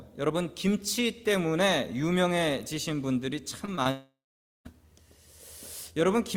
여러분 김치 때문에 유명해지신 분들이 참 많이 여러분